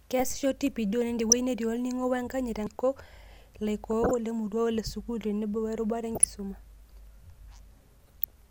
Keasisho TPD oleng' tewueji netii olning'o wenkanyit tenkaraki, ilaitekenak, ilaikook, ilarikok lemurua ole sukuul tenebo werubata enkisuma